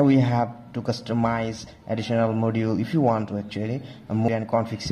we have to customize additional module if you want to actually move and config